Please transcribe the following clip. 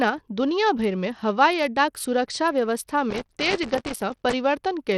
दुनिया भरिमे हवाइ अड्डाक सुरक्षा व्यवस्थामे तेज गतिसँ परिवर्तन